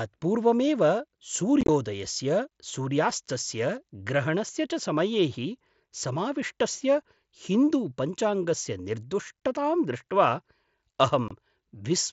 पूर्वमेव सूर्योदयस्य, सूर्यास्तस्य, ग्रहणस्य च समयैः समाविष्टस्य हिन्दुपञ्चाङ्गस्य निर्दुष्टतां दृष्ट्वा अहं